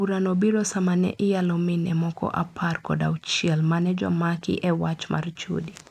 Bura no biro sama ne iyalo mine moko apar kod auchiel ma ne jomaki e wach mar chode.